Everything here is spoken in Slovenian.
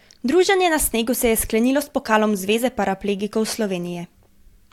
Druženje na snegu se je sklenilo s pokalom Zveze paraplegikov Slovenije.